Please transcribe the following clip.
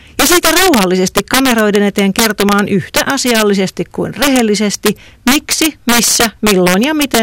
ja siitä rauhallisesti kameroiden eteen kertomaan yhtä asiallisesti kuin rehellisesti, miksi, missä, milloin ja miten